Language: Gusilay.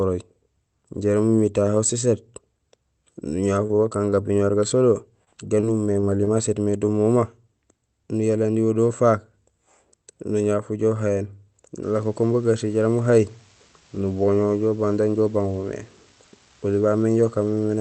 jaraam umiir tahé uséséét, nuñaaf wo ukaan gabéñuwari gasolee baan umimé mali maa séét mé do mooma, nuyandi wo do ufaak, nuñaaf ujoow uhayéén. Nulako kun bu garsee jaraam uhay nubooñ wo ujoow ubang do daan injo ubang wo mé. Oli babé mé inja ukaan mémé miin utaas